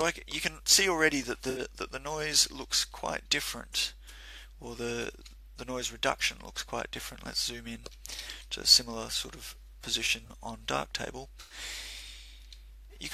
I, you can see already that the that the noise looks quite different, or the the noise reduction looks quite different. Let's zoom in to a similar sort of position on Darktable, you can